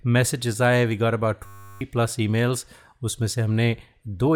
messages आए we got about plus emails उसमें से हमने दो